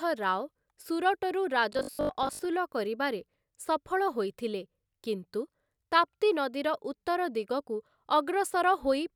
ରାଓ ସୁରଟରୁ ରାଜସ୍ୱ ଅସୁଲ କରିବାରେ ସଫଳ ହୋଇଥିଲେ, କିନ୍ତୁ ତାପ୍ତି ନଦୀର ଉତ୍ତର ଦିଗକୁ ଅଗ୍ରସର ହୋଇ